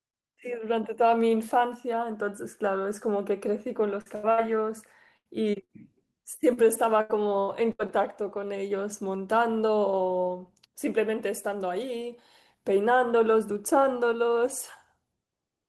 Sí, durante toda mi infancia, entonces, claro, es como que crecí con los caballos y siempre estaba como en contacto con ellos montando o simplemente estando ahí, peinándolos, duchándolos.